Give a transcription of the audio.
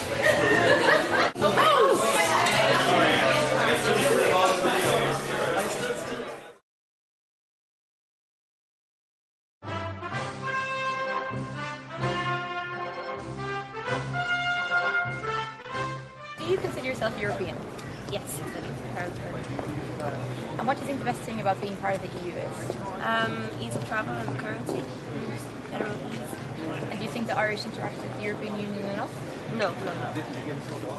you consider yourself European? Yes, And what do you think the best thing about being part of the EU is? Um, ease of travel and currency. General do you think the Irish interact with the European Union enough? No, no, no.